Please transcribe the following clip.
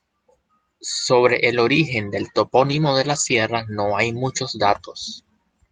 Sobre el origen del topónimo de la sierra no hay muchos datos.